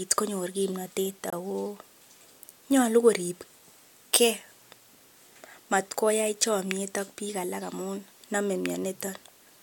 konyor kimnatet ago nyolu koribge matkoyai chomyet ak biik alak amun nome mianito.